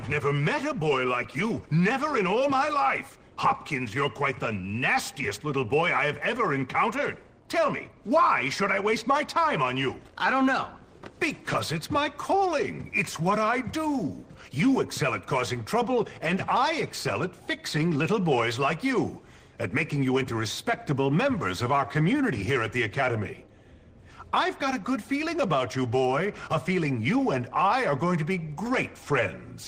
never met a boy like you. Never in all my life. Hopkins, you're quite the nastiest little boy I have ever encountered. Tell me, why should I waste my time on you? I don't know. Because it's my calling. It's what I do. You excel at causing trouble, and I excel at fixing little boys like you, at making you into respectable members of our community here at the Academy. I've got a good feeling about you, boy, a feeling you and I are going to be great friends.